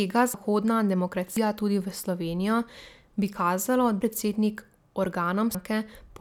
sega zahodna demokracija tudi v Slovenijo, bi kazalo, predsednik organom stranke